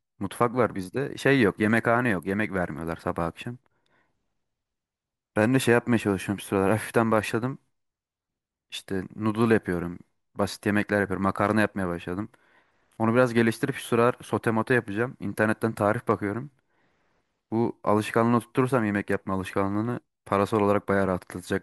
mutfak var bizde. Şey yok, yemekhane yok. Yemek vermiyorlar sabah akşam. Ben de şey yapmaya çalışıyorum şu sıralar. Hafiften başladım. İşte noodle yapıyorum. Basit yemekler yapıyorum. Makarna yapmaya başladım. Onu biraz geliştirip şu sıralar sote mote yapacağım. İnternetten tarif bakıyorum. Bu alışkanlığını tutturursam yemek yapma alışkanlığını parasal olarak bayağı rahatlatacak